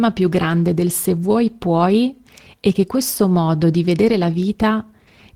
più grande del se vuoi puoi e che questo modo di vedere la vita